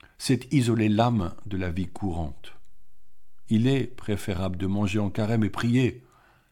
c'est isoler l'âme de la vie courante. Il est préférable de manger en carême et prier